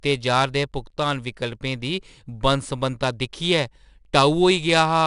कीते जा'रदे भुगतान विकल्पें दी बन्न-सबन्नता दिक्खियै टऊ होई गेआ हा।